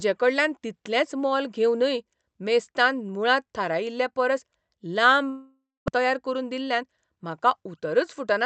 म्हजेकडल्यान तितलेंच मोल घेवनय मेस्तान मुळांत थारायिल्ले परस लांब तयार करून दिल्ल्यान म्हाका उतरच फुटना